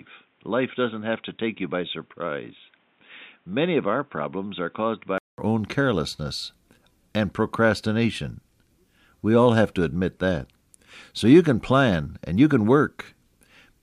Life doesn't have to take you by surprise. Many of our problems are caused by our own carelessness and procrastination. We all have to admit that. So you can plan and you can work,